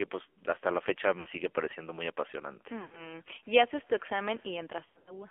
pues hasta la fecha me sigue pareciendo muy apasionante. Mm, y haces tu examen y entras al agua.